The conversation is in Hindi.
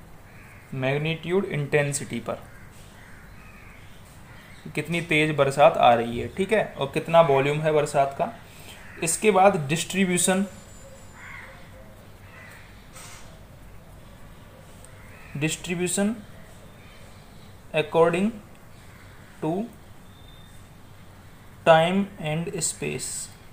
मैग्नीट्यूड इंटेंसिटी पर कितनी तेज़ बरसात आ रही है ठीक है और कितना वॉल्यूम है बरसात का इसके बाद distribution distribution according to time and space